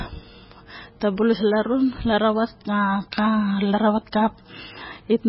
taba bulus laruno laravat kap a ait